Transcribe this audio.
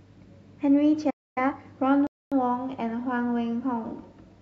Henry Chia Ron Wong and Huang Wenhong